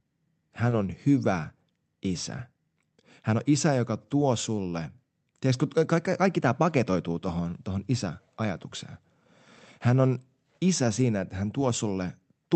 Hän on hyvä isä. Hän on isä, joka tuo sulle. Tiedätkö, kaikki, kaikki tämä paketoituu tuohon tohon isä-ajatukseen. Hän on isä siinä, että hän tuo sulle